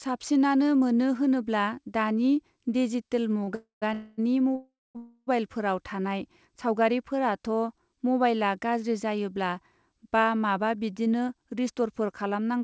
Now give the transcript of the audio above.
साबसिनानो मानो होनोब्ला दानि डिजिटेल मुगानि मबाइलफोराव थानाय सावगारिफोराथ' मबाइलआ गाज्रि जायोब्ला बा माबा बिदिनो रिस्ट'रफोर खालामनांगौ